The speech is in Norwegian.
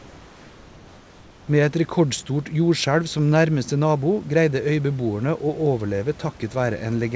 Med et rekordstort jordskjelv som nærmeste nabo, greide øybeboerne å overleve takket være en